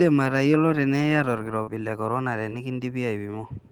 Indim atayiolo tenaa iyata olkirobi le korona tinikindipi aipimo.